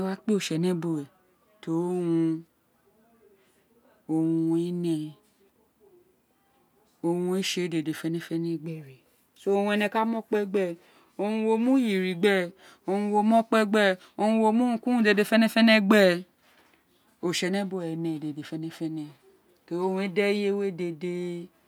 wa kpe ira ki ira dede ene wa kpe ontse ne buwe to ri owun owùn re né owuń re tse dédè féntfénè gberè owun énè ka khó kpe abs owun kuo my uyin gbee owun yoou my okge gbce owun wo fenffene gbés ontsing by owin re re urun ghean didi fénéfére to ri owun re da eye we dede